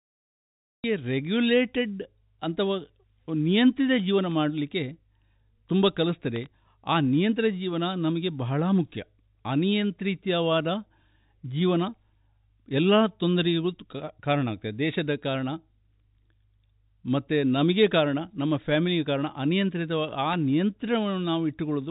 ನಮಗೆ ರೆಗ್ಯುಲೇಟೆಡ್ ಅಂತ ನಿಯಂತ್ರಿತ ಜೀವನ ಮಾಡಲಿಕ್ಕೆ ತುಂಬ ಕಲಿಸ್ತದೆ ಆ ನಿಯಂತ್ರಿತ ಜೀವನ ನಮಗೆ ಬಹಳ ಮುಖ್ಯ ಅನಿಯಂತ್ರಿತವಾದ ಜೀವನ ಎಲ್ಲ ತೊಂದರೆಗೂ ಕಾರಣ ಆಗ್ತದೆ ದೇಶದ ಕಾರಣ ಮತ್ತು ನಮಗೆ ಕಾರಣ ನಮ್ಮ ಫ್ಯಾಮಿಲಿಗೆ ಕಾರಣ ಅನಿಯಂತ್ರಿತ ಆ ನಿಯಂತ್ರಣವನ್ನು ನಾವು ಇಟ್ಟುಕೊಳ್ಳೋದು